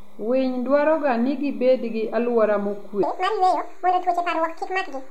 Winy dwaroga ni gibed gi aluora mokwe mar yueyo mondo tuoche parruok kik makgi.